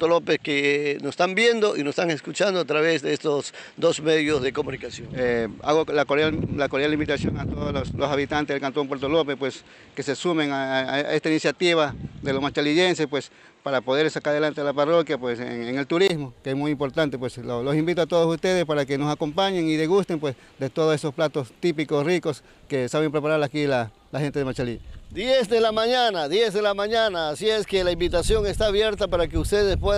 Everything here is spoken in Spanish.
López, que nos están viendo y nos están escuchando a través de estos dos medios de comunicación. Eh, hago la cordial, la cordial invitación a todos los, habitantes del Cantón Puerto López, pues que se sumen a, esta iniciativa de los machalillenses, pues para poder sacar adelante la parroquia pues, en, el turismo, que es muy importante. Pues, los invito a todos ustedes para que nos acompañen y degusten pues, de todos esos platos típicos, ricos, que saben preparar aquí la, gente de Machalí. 10 de la mañana, 10 de la mañana, así es que la invitación está abierta para que ustedes